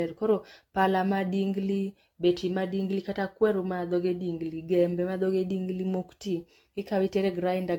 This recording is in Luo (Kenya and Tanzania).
Koro pala madingli, beti madingli kata kweri mage dingli, kwer madhoge dingli maok tii ikao otero e grinder,